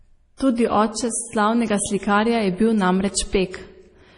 Tudi oče slavnega slikarja je bil namreč pek.